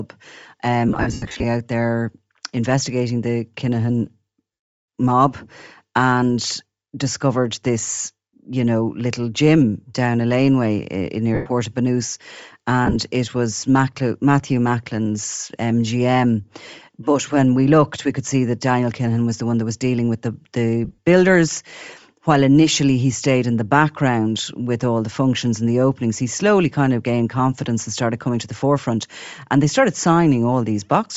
Um, I was actually out there investigating the Kinahan mob and discovered this, you know, little gym down a laneway in, near Puerto Banús. And it was Matthew Macklin's MGM. Um, but when we looked, we could see that Daniel Kinahan was the one that was dealing with the, the builders while initially he stayed in the background with all the functions and the openings, he slowly kind of gained confidence and started coming to the forefront. And they started signing all these boxers,